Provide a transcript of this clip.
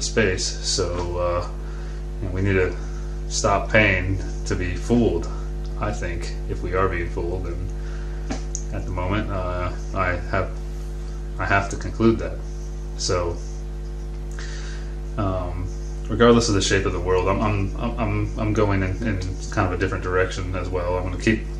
space. So, uh, you know, we need to stop paying to be fooled. I think if we are being fooled and at the moment, uh, I have I have to conclude that. So, um, regardless of the shape of the world, I'm I'm I'm I'm going in, in kind of a different direction as well. I'm going to keep